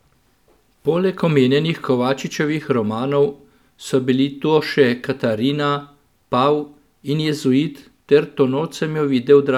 Poleg omenjenih Kovačičevih romanov so bili to še Katarina, pav in jezuit ter To noč sem jo videl